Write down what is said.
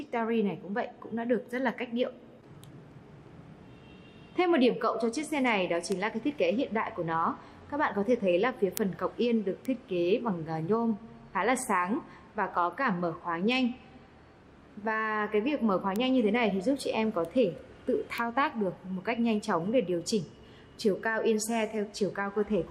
Victory này cũng vậy, cũng đã được rất là cách điệu Thêm một điểm cộng cho chiếc xe này đó chính là cái thiết kế hiện đại của nó. Các bạn có thể thấy là phía phần cọc yên được thiết kế bằng à, nhôm khá là sáng và có cả mở khóa nhanh. Và cái việc mở khóa nhanh như thế này thì giúp chị em có thể tự thao tác được một cách nhanh chóng để điều chỉnh chiều cao yên xe theo chiều cao cơ thể